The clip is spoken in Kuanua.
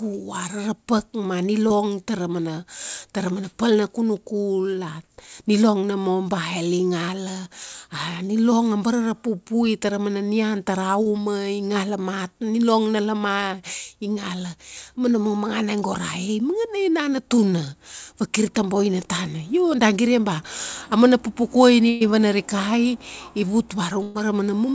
a rarapak ma nilong tara mana, taraman pal na kunukul, a nilong na mobile i nagala. A nilong abara ra pupui tara mana nian tara uma i ngala mat. Nilong na lama, i ngala. Mana mangmangana ai go ra e i mangana enana tuna. Vakir ta boina tana. Io da gire ba, amana pupukai nina i vana rikai, i vut varururng mara mana mamat.